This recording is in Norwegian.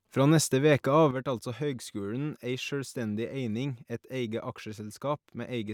Frå neste veke av vert altså høgskulen ei sjølvstendig eining , eit eige aksjeselskap med eige